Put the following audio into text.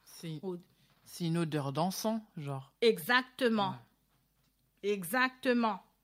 C'est, une odeur d'encens, genre. Exactement. Exactement.